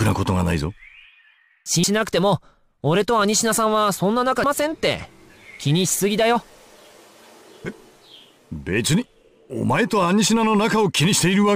なことがないぞ。心しなくても、俺とアニシナさんはそんな仲ませんって。気にしすぎだよ。え別に、お前とアニシナの仲を気にしているわ